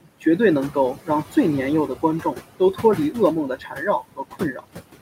绝对能够让最年幼的观众都脱离噩梦的缠绕和困扰。